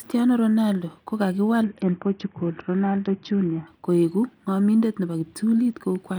Christiano Ronaldo kokakiwaal en Portugal Ronaldo Jr koekuu ng'omindet nebo kiptuliit kou